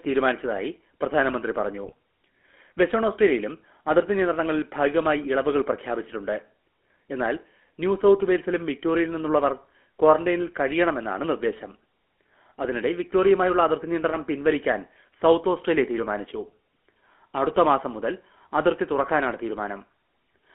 തീരുമാനിച്ചതായി പ്രധാനമന്ത്രി പറഞ്ഞു വെസ്റ്റേൺ ഓസ്ട്രേലിയയിലും അതിർത്തി നിയന്ത്രണങ്ങളിൽ ഭാഗികമായി ഇളവുകൾ പ്രഖ്യാപിച്ചിട്ടുണ്ട് എന്നാൽ ന്യൂ സൗത്ത് വെയിൽസിലും വിക്ടോറിയയിൽ നിന്നുള്ളവർ ക്വാറന്റൈനിൽ കഴിയണമെന്നാണ് നിർദ്ദേശം അതിനിടെ വിക്ടോറിയയുമായുള്ള അതിർത്തി നിയന്ത്രണം പിൻവലിക്കാൻ സൗത്ത് ഓസ്ട്രേലിയ തീരുമാനിച്ചു അടുത്ത മാസം മുതൽ അതിർത്തി തുറക്കാനാണ് തീരുമാനം